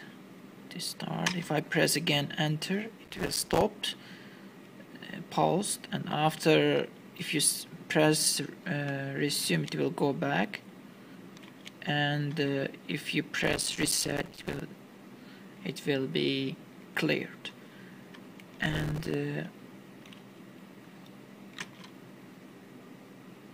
to start if I press again enter it will stop uh, paused and after if you press uh, resume it will go back and uh, if you press reset it will it will be cleared and uh,